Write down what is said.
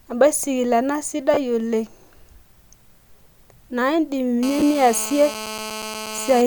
ebasikil ena sidai oleng' naa idim ninye niyasie isiaitin